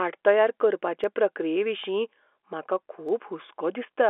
खाट तयार करपाचे प्रक्रियेविशीं म्हाका खूब हुस्को दिसता.